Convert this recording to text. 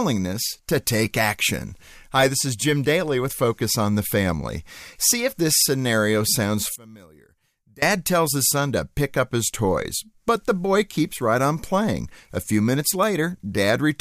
willingness to take action. Hi, this is Jim Daly with Focus on the Family. See if this scenario sounds familiar. Dad tells his son to pick up his toys. But the boy keeps right on playing. A few minutes later, Dad